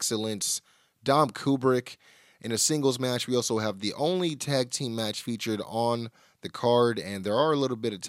Excellence, Dom Kubrick. In a singles match, we also have the only tag team match featured on the card, and there are a little bit of